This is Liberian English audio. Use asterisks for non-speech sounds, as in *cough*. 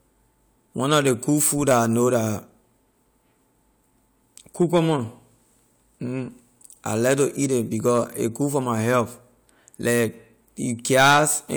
one of ley good food la I know la cucumber *hesitation* I like to eat ley because a good for my health like you gas *hesitation* you